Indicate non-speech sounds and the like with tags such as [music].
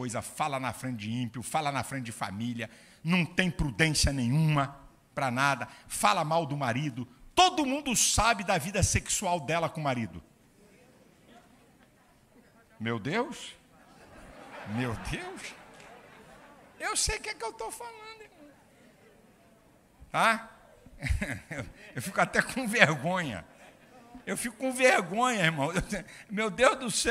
coisa, fala na frente de ímpio, fala na frente de família, não tem prudência nenhuma para nada, fala mal do marido. Todo mundo sabe da vida sexual dela com o marido. Meu Deus? Meu Deus? Eu sei o que é que eu estou falando, irmão. Tá? [laughs] Eu fico até com vergonha. Eu fico com vergonha, irmão. [laughs] Meu Deus do